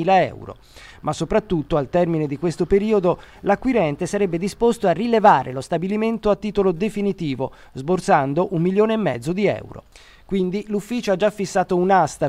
euro, ma soprattutto al termine di questo periodo l'acquirente sarebbe disposto a rilevare lo stabilimento a titolo definitivo, sborsando un milione e mezzo di euro. Quindi l'ufficio ha già fissato un'asta